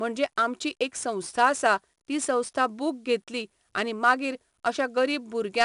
म्हणचे आमची एक संस्था आसा ती संस्था बूक घेतली आनी मागीर अश्या गरीब भुरग्यांक